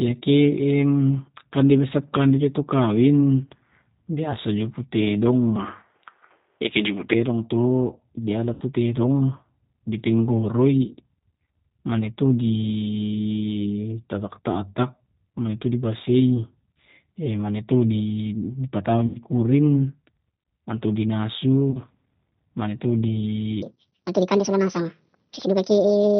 Yake kande to masakka jo to kawin biasa juku e tedong, yake juku tedong to di ala tu tedong di tenggoroi mane tu di tatak tatak mane tu dibasei, mane tu dipatama kurin mane tu dinasu, mane tu di mane tu dikande sola nasang. Susidukaki